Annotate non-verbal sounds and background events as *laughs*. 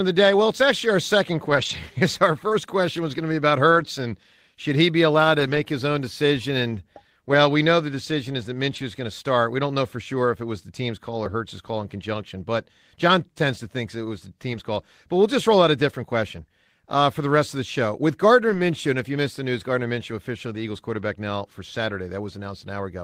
of the day. Well, it's actually our second question. *laughs* our first question was going to be about Hurts and should he be allowed to make his own decision and well, we know the decision is that Minshew is going to start. We don't know for sure if it was the team's call or Hurts's call in conjunction, but John tends to think it was the team's call. But we'll just roll out a different question uh, for the rest of the show. With Gardner Minshew, and if you missed the news, Gardner Minshew, officially the Eagles quarterback now for Saturday. That was announced an hour ago.